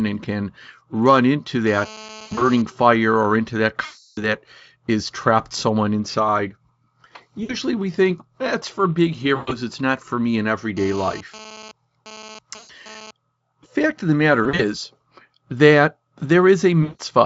and can run into that burning fire or into that that is trapped someone inside. Usually we think that's eh, for big heroes, it's not for me in everyday life. Fact of the matter is that there is a mitzvah,